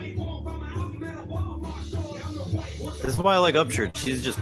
This is why I like Upchurch. He's just